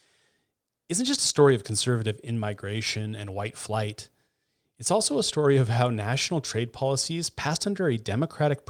Isn't just a story of conservative immigration and white flight. It's also a story of how national trade policies passed under a Democratic